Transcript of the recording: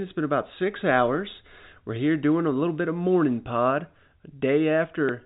It's been about six hours. We're here doing a little bit of morning pod, a day after